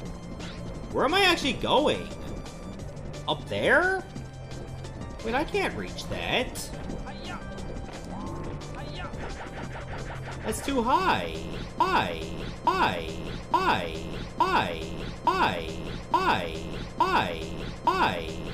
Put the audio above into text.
Where am I actually going? Up there? Wait, I can't reach that. That's too high.